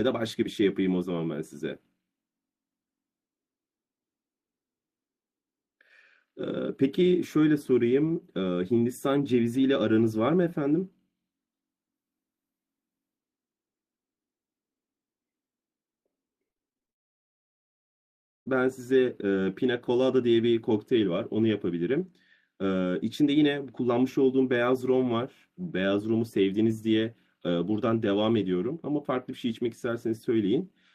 de başka bir şey yapayım o zaman ben size. E, peki şöyle sorayım. E, Hindistan ceviziyle aranız var mı efendim? ben size e, Pina Colada diye bir kokteyl var. Onu yapabilirim. E, içinde yine kullanmış olduğum beyaz rom var. Beyaz romu sevdiniz diye e, buradan devam ediyorum. Ama farklı bir şey içmek isterseniz söyleyin.